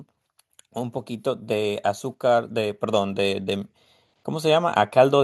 un poquito de azúcar, de, perdón, de, de, ¿cómo se llama? A caldo